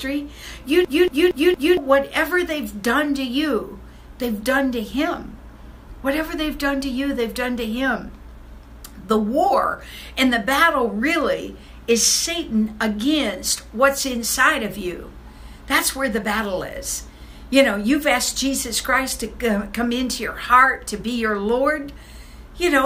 You whatever they've done to you, they've done to him. Whatever they've done to you, they've done to him. The war and the battle really is Satan against what's inside of you. That's where the battle is. You know, you've asked Jesus Christ to come into your heart, to be your Lord. You know,